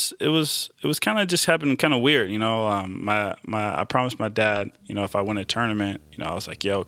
it was, it was kind of just happening, kind of weird. You know, um, my, my, I promised my dad, you know, if I win a tournament, you know, I was like, yo, can I